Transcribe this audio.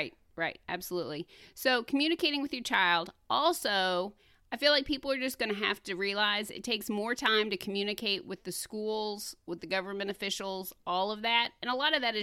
Right, right, absolutely. So communicating with your child also I feel like people are just going to have to realize it takes more time to communicate with the schools, with the government officials, all of that. And a lot of that is